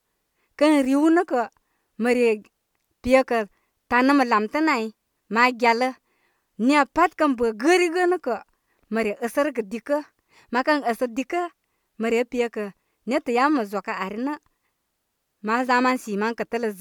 Kə riw nə kə', mə re pekə tanə ma lāmtənə ay ma gyalə. Niya pat kən bə gərigə nə' kə, mə re əsərəgə dikə. Mə kə əsə dikə, mə re pe kə netə yabə mə zokə ari nə man za mən si mankətələ